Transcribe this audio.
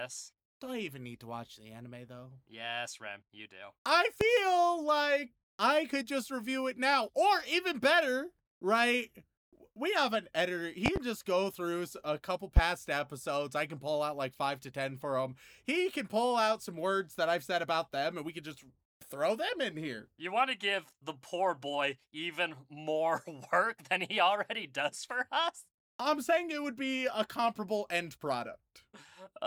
Yes. Do I even need to watch the anime though? Yes, Rem, you do. I feel like I could just review it now, or even better, right? we have an editor. He can just go through a couple past episodes. I can pull out like five to ten for him. He can pull out some words that I've said about them, and we can just throw them in here. You want to give the poor boy even more work than he already does for us? I'm saying it would be a comparable end product.